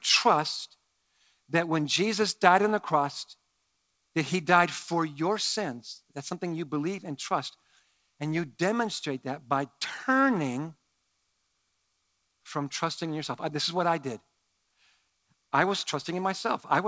trust that when Jesus died on the cross, that he died for your sins. That's something you believe and trust. And you demonstrate that by turning from trusting in yourself. This is what I did. I was trusting in myself. I